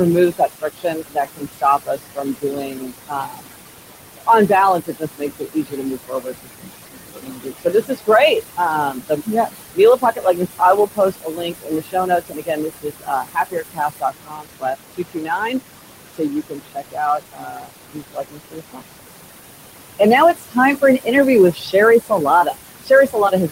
removes that friction that can stop us from doing um, on balance, it just makes it easier to move forward with doing something that we want to do. So this is great. Um, the yes. Mila Pocket Leggings, I will post a link in the show notes. And again, this is uh, happiercast.com slash 229. So you can check out uh, these leggings for yourself. And now it's time for an interview with Sheri Salata. Sheri Salata has written a